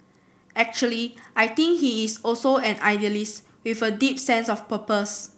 actually I think he is also an idealist with a deep sense of purpose